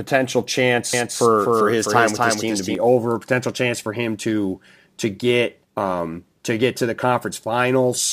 potential chance for for his time with this team to be over, potential chance for him to to get um, to get to the conference finals,